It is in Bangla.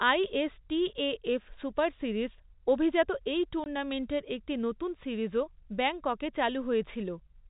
আইএসটিএএফ সুপারসিরিজ, অভিজাত এই টুর্নামেন্টের একটি নতুন সিরিজও ব্যাংককে চালু হয়েছিল।